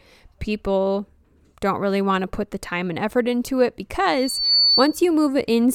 people don't really want to put the time and effort into it because once you move it